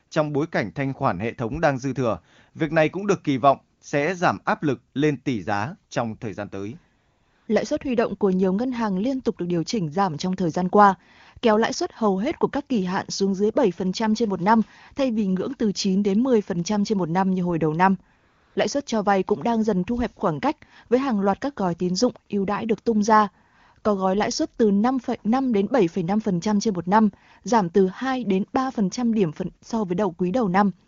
trong bối cảnh thanh khoản hệ thống đang dư thừa. Việc này cũng được kỳ vọng sẽ giảm áp lực lên tỷ giá trong thời gian tới. Lãi suất huy động của nhiều ngân hàng liên tục được điều chỉnh giảm trong thời gian qua, kéo lãi suất hầu hết của các kỳ hạn xuống dưới 7% trên một năm thay vì ngưỡng từ 9 đến 10% trên một năm như hồi đầu năm lãi suất cho vay cũng đang dần thu hẹp khoảng cách với hàng loạt các gói tín dụng ưu đãi được tung ra có gói lãi suất từ 5,5 đến 7,5% trên một năm, giảm từ 2 đến 3% điểm phần so với đầu quý đầu năm.